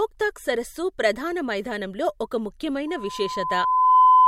లోక్తాక్ సరస్సు ప్రధాన మైదానంలో ఒక ముఖ్యమైన విశేషత.